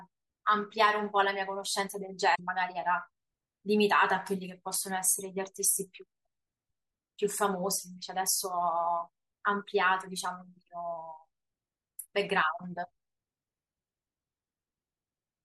ampliare un po' la mia conoscenza del jazz, magari era limitata a quelli che possono essere gli artisti più più famosi, invece adesso ho ampliato, diciamo, il mio background.